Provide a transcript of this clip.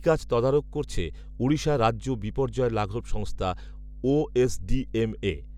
কাজ তদারক করছে ওড়িশা রাজ্য বিপর্যয় লাঘব সংস্থা ওএসডিএমএ